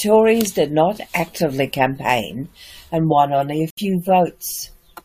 Tories did not actively campaign and won only a few votes.